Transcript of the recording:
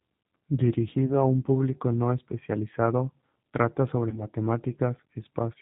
Dirigido a un público no especializado, trata sobre matemáticas, espacio,